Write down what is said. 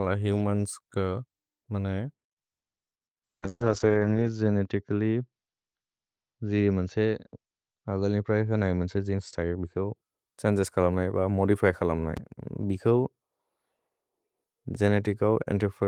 Humans क मन्से। ससएनि गेनेतिचल्ल्य् जि मन्से अदल्नि प्रएच्तिओनै मन्से जिन् स्त्य्ले भिकौ। छ्हन्गेस् कलम् नैव मोदिफिएद् कलम् नैव भिकौ। गेनेतिचल्